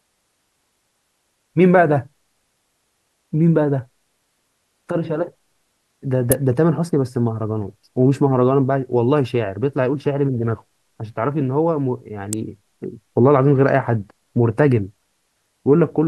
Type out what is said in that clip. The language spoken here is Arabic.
مين بقى ده مين بقى ده طارق شقلاشه ده ده, ده تامر حسني بس المهرجانات ومش مهرجان بقى والله شاعر بيطلع يقول شعر من دماغه عشان تعرفي ان هو م... يعني والله العظيم غير اي حد مرتجل بيقول لك كله